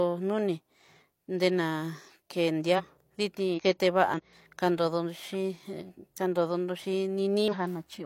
noní, dená kendía diti naketeva'nró ka'nrodoxhi ka'nrodoxhi ninió kuentajana xhi